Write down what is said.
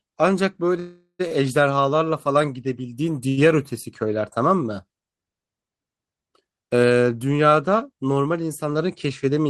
ancak böyle ejderhalarla falan gidebildiğin diğer ötesi köyler tamam mı? Ee, dünyada normal insanların keşfedemeyeceği